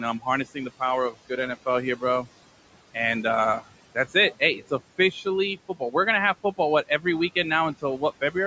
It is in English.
know, I'm harnessing the power of good NFL here, bro. And uh that's it. hey, it's officially football. We're gonna have football what every weekend now until what February?